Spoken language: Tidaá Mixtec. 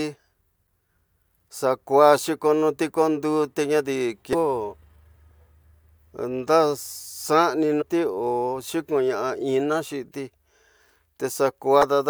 xakua xikonuti ko nde ñadi ko nda xanininu ti xinuwiina inga ti, te xakua dada